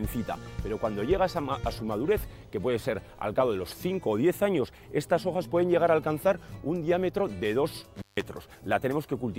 jovencita, pero cuando llega a su madurez, que puede ser al cabo de los 5 o 10 años, estas hojas pueden llegar a alcanzar un diámetro de 2 metros. La tenemos que cultivar